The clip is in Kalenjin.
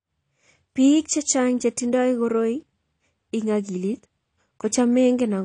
Pik chechang che tindoi koroi ing akilit kocham mengen